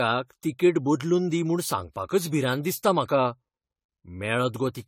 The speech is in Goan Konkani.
तिकेट बदलून दी म्हूण सांगपाकच भिरांत दिसता म्हाका. मेळत गो